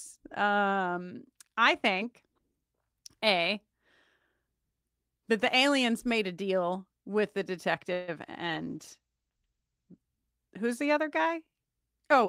um, I think, A, that the aliens made a deal with the detective and who's the other guy? Oh,